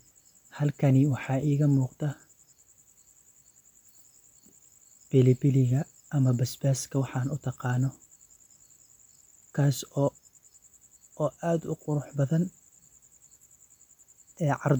Halkani waxa iga muqdah, pilipili ka amah paspaska waxan u qaanoh kaso oo aad u quruxbathan ee cardun